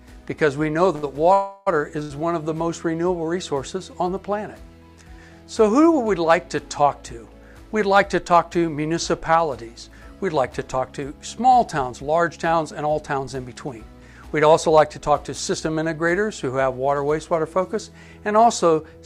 because we know that water is one of the most renewable resources on the planet. So who would we like to talk to? We'd like to talk to municipalities. We'd like to talk to small towns, large towns, and all towns in between. We'd also like to talk to system integrators who have water wastewater focus and also